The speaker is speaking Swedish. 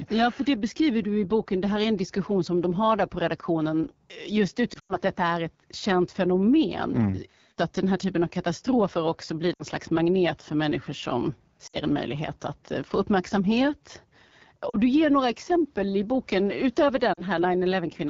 Ja, för det beskriver du i boken. Det här är en diskussion som de har där på redaktionen eh, just utifrån att detta är ett känt fenomen. Mm. Att den här typen av katastrofer också blir slags magnet för människor som ser en möjlighet att eh, få uppmärksamhet. Och du ger några exempel i boken, utöver den här 9-11-kvinnan,